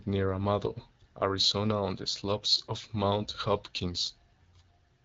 near Amado, Arizona on the slopes of Mount Hopkins.